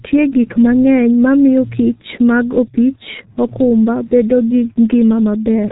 nitie gik mang'eny mamiyokich mag opich okumba bedo gi ngima maber.